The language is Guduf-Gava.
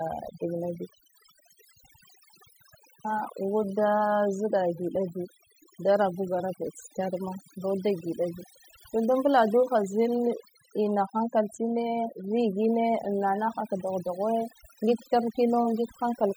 dagna bi a ngudda ziɗa giɗa bi da rabud raba tsitar ma nguda giɗa bi dada mbuladuha zil ina hankl tsine vigine an na naha ka duhduhwe ngig thar kino ngig inankal